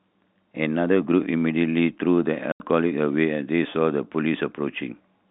another group immediately threw the alcohol away as they saw the police approaching